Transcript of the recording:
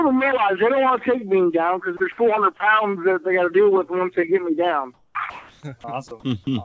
of them realize they don't want to take me down because there's 400 pounds that they got to deal with once they get me down. awesome.